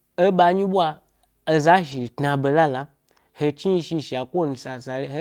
E ɓa nyi ‘ ɓwa, eza shi tna ɓ la la m, he chni shi shi a ko wani sasa leyi